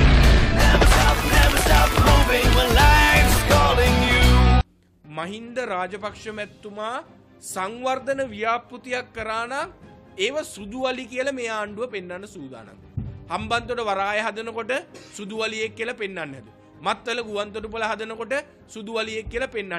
Never stop, never stop moving when life's calling you. Mahinda Rajapaksa මැතිතුමා සංවර්ධන ව්‍යාපෘතියක් කරා නම් ඒව සුදු වලි කියලා මේ ආණ්ඩුව පෙන්වන්න සූදානම්. හම්බන්තොට වරාය හදනකොට සුදු වලියෙක් කියලා පෙන්වන්න හැදුවා. මත්තල ගුවන්තොටුපළ හදනකොට සුදු වලියෙක් කියලා පෙන්වන්න